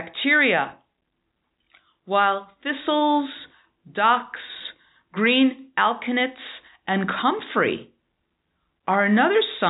bacteria while thistles, docks, green alkanets, and comfrey are another